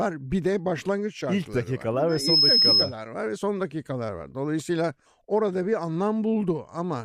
var. Bir de başlangıç şarkıları İlk dakikalar var. ve son ilk dakikalar. dakikalar var ve son dakikalar var. Dolayısıyla orada bir anlam buldu ama